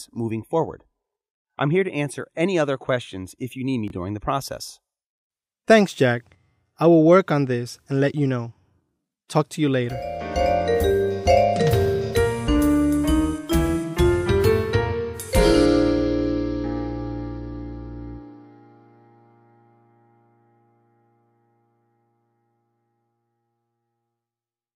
moving forward. I'm here to answer any other questions if you need me during the process. Thanks, Jack. I will work on this and let you know. Talk to you later.